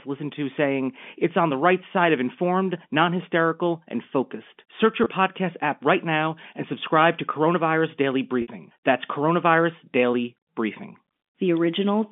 to listen to, saying it's on the right side of informed, non-hysterical, and focused. Search your podcast app right now and subscribe to Coronavirus Daily Briefing. That's Coronavirus Daily Briefing. The original